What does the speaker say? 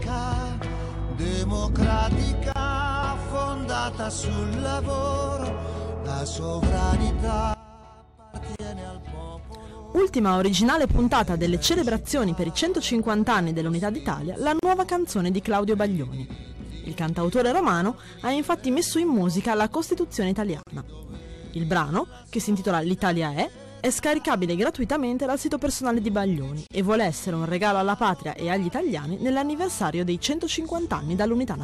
democratica fondata sul lavoro, la sovranità appartiene al popolo. Ultima originale puntata delle celebrazioni per i 150 anni dell'Unità d'Italia, la nuova canzone di Claudio Baglioni. Il cantautore romano ha infatti messo in musica la Costituzione italiana. Il brano, che si intitola L'Italia è, è scaricabile gratuitamente dal sito personale di Baglioni e vuole essere un regalo alla patria e agli italiani nell'anniversario dei 150 anni dall'unità